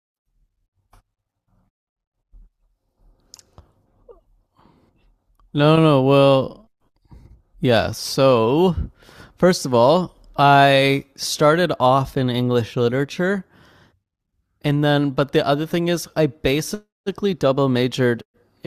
No, no. no. Well, yeah. So, first of all, I started off in English literature, and then but the other thing is I basically double majored